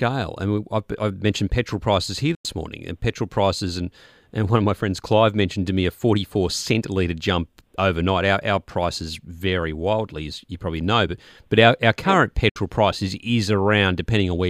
scale. And I've, I've mentioned petrol prices here this morning, and petrol prices, and, and one of my friends, Clive, mentioned to me a 44 cent litre jump overnight. Our, our prices vary wildly, as you probably know, but, but our, our current petrol prices is, is around, depending on where